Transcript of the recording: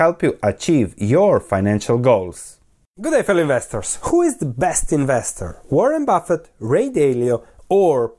help you achieve your financial goals. Good day, fellow investors. Who is the best investor? Warren Buffett, Ray Dalio, or